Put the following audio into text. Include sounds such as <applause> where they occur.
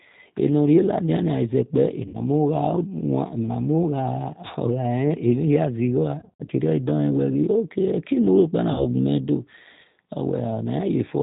<unintelligible> ebir meladiani gha i qekpe enamulu gha len emhi hia zighi a weghi kede owe oki eki mulu okpian gu-mel do wel